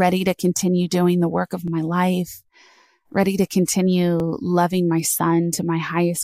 ready to continue doing the work of my life, ready to continue loving my son to my highest